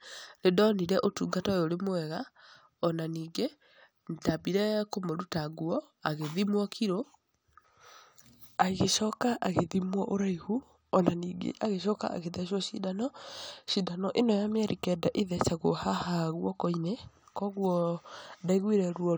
nĩ ndonire ũtungata ũyũ ũrĩ mwega, ona ningĩ, ndambire kũmũruta nguo, agĩthimwo kiro, agĩcoka agĩthimwo ũraihu, ona ningĩ agĩcoka agĩtecwo cindano, cindano ĩno ya mĩeri kenda ĩthecagwo haha guoko-inĩ, koguo ndaiguire ruo